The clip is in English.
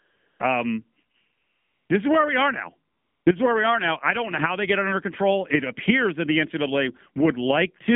Um, this is where we are now this is where we are now. I don't know how they get it under control. It appears that the NCAA would like